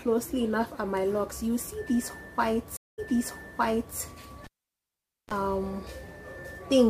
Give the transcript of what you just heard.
closely enough at my locks you see these white um